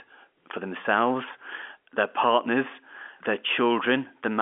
for themselves, their partners, their children, the